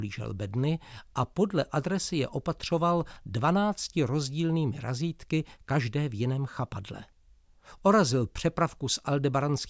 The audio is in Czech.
prohlížel bedny a podle adresy je opatřoval dvanácti rozdílnými razítky, každé v jiném chapadle. Orazil přepravku s aldebaranskými